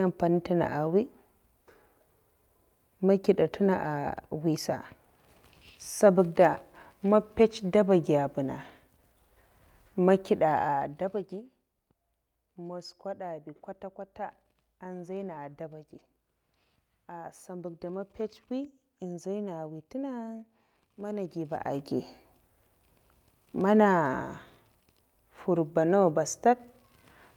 ampai ntenga mwiy man nkida ntenga a mwiy'sa sambak mbets dabagi vuna'a man nkida a dabagui man skwade abi kwata kwata 'an'nzeyna'dabagui a sambak nde man mpets mwi ehn'nzeyna mwi ntenga mana giu ba a'gyi mana nfur ba n'nawa stad